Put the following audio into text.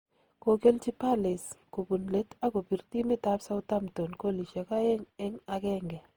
Kokelchi palace kopun let ako pir timitap Southampton golishek aeng' eng' agenge